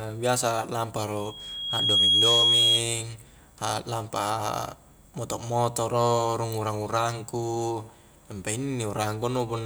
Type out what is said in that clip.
biasa lampa ro' a'domeng-domeng, aklampa a moto-motoro rung urang-urang ku nampa inni-inni urang ku nu